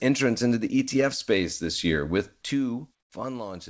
entrance into the ETF space this year with two fund launches.